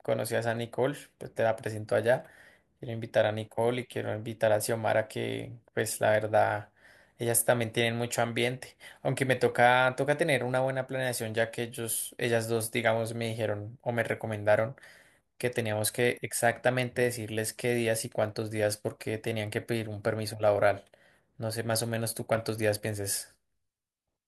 conocías a Nicole, pues te la presento allá. Quiero invitar a Nicole y quiero invitar a Xiomara que pues la verdad, ellas también tienen mucho ambiente. Aunque me toca, toca tener una buena planeación ya que ellos, ellas dos, digamos, me dijeron o me recomendaron que teníamos que exactamente decirles qué días y cuántos días porque tenían que pedir un permiso laboral. No sé más o menos tú cuántos días pienses.